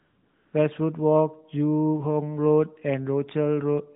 Westwood Walk Joo Hong Road and Rochelle